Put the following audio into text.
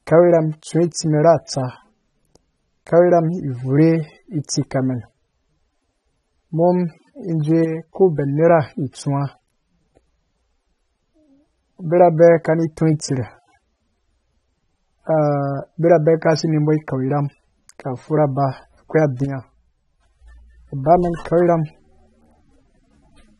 kau rham tsuwe tsumen na tsa kau rham vure tsikamen mum dzuwe ko bem itsuwa birabe ka ni tɔi tser bira bɛ ka si nubɔ kau rham ka pfura ba akwoi abia ba men kau rham